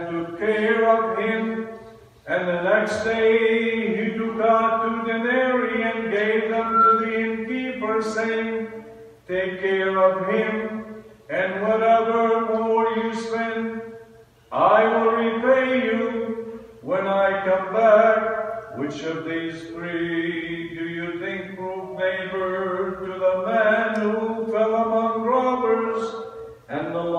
took care of him. And the next day he took out two denarii and gave them to the innkeeper, saying, Take care of him, and whatever more you spend, I will repay you when I come back. Which of these three do you think proved neighbor to the man who fell among robbers? And the